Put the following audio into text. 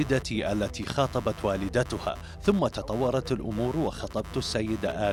والدتي التي خاطبت والدتها ثم تطورت الأمور وخطبت السيدة